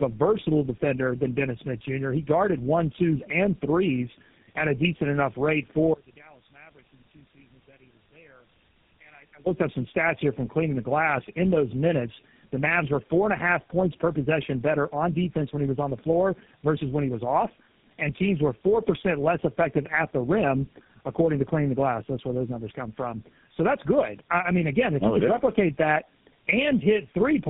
a versatile defender than Dennis Smith Jr. He guarded one, twos, and threes at a decent enough rate for the Dallas Mavericks in the two seasons that he was there. And I, I, looked up some stats here from cleaning the glass. In those minutes, the Mavs were four and a half points per possession better on defense when he was on the floor versus when he was off. And teams were 4% less effective at the rim, according to cleaning the glass. That's where those numbers come from. So that's good. I, I mean, again, if oh, you can replicate that and hit three